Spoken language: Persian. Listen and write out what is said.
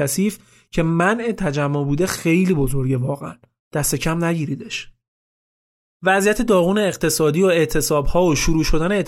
کثیف که منع تجمع بوده خیلی بزرگه واقعا دست کم نگیریدش وضعیت داغون اقتصادی و اعتصاب ها و شروع شدن